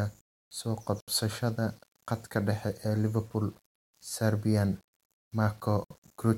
soo qabashada khadka dhexe ee Liverpool, Serbian Marko